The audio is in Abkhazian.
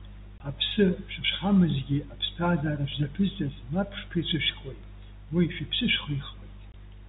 Аԥсы шышәхамызгьы, аԥсҭазаара шәзаԥызҵаз мап шԥеицәышәкуеи? Уи шәыԥсы шәхихуеит.